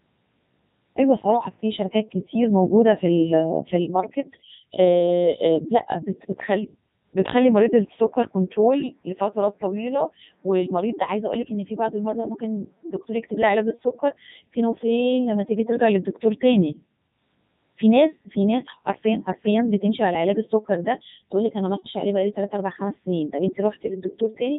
ايوه صراحه في شركات كتير موجوده في ال- في الماركت آه، آه، لا بت- بتخلي بتخلي مريض السكر كنترول لفترات طويله والمريض ده عايزه اقول لك ان في بعض المرضى ممكن الدكتور يكتب لها علاج السكر فين وفين لما تيجي ترجع للدكتور تاني في ناس في ناس حرفيا حرفيا بتمشي على علاج السكر ده تقول لك انا ماشيه عليه بقالي 3 4 5 سنين طب انت رحتي للدكتور تاني